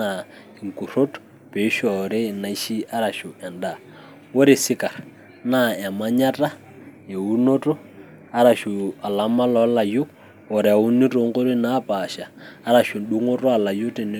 enaa ing'urrot peishori enaishi arashu endaa. Ore esikarr naa emanyata, eunoto, arashu olamal loo layiok oreuni too nkoitoi napaasha arashu edung'oto oo layiok